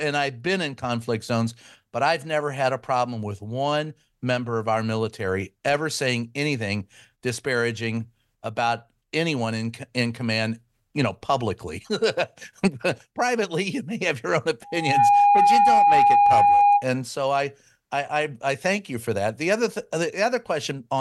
and I've been in conflict zones, but I've never had a problem with one member of our military ever saying anything disparaging about anyone in in command you know, publicly. Privately, you may have your own opinions, but you don't make it public. And so I, I, I, I thank you for that. The other, th- the other question